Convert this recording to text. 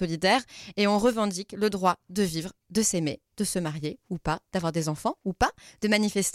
solidaires, et on revendique le droit de vivre, de s'aimer de se marier ou pas, d'avoir des enfants ou pas, de manifester,